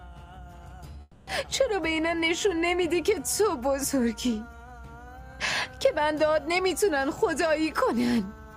چرا به اینا نشون نمیدی که تو بزرگی که بنداد نمیتونن خدایی کنن